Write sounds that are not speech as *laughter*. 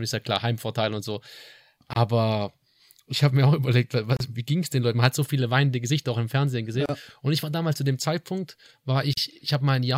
Ist ja klar, Heimvorteil und so. Aber ich habe mir auch *laughs* überlegt, was, wie ging es den Leuten? Man hat so viele weinende Gesichter auch im Fernsehen gesehen. Ja. Und ich war damals zu dem Zeitpunkt, war ich, ich habe mal ein